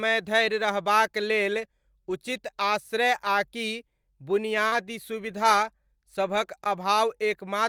धरि रहबाक लेल उचित आश्रय आकि बुनियादी सुविधासभक अभाव एकमात्र